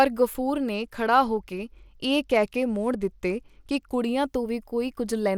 ਪਰ ਗ਼ਫੂਰ ਨੇ ਖਡਾ ਹੋ ਕੇ ਇਹ ਕਹਿ ਕੇ ਮੋੜ ਦਿੱਤੇ ਕੀ ਕੁੜੀਆਂ ਤੋਂ ਵੀ ਕੋਈ ਕੁੱਝ ਲੈਂਦਾ